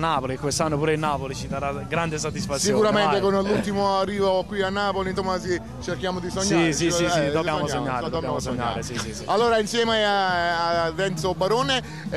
Napoli, quest'anno pure il Napoli ci darà grande soddisfazione. Sicuramente vai. con l'ultimo arrivo qui a Napoli, insomma, sì, cerchiamo di sognare. Sì, sì, sì, eh, dobbiamo, sognare, sognare, dobbiamo sognare. sognare. Allora, insieme a, a Renzo Barone